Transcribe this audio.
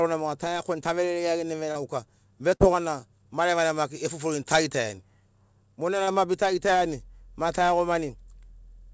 ḡarona moḡa taiakuan tavere iaḡiani nai vereḡauka vetoḡana marevana maki efoforeni taḡitaiani. Monana ma bita ḡitaiani ma taiaḡomani